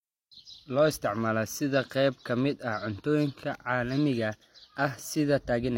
Loo isticmaalo sida qayb ka mid ah cuntooyinka caalamiga ah sida tagine.